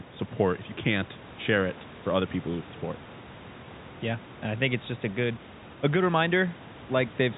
support if you can't share it for other people who can support yeah and i think it's just a good a good reminder like they've